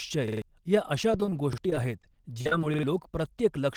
या अशा दोन गोष्टी आहेत ज्यामुळे लोक प्रत्येक लक्ष्य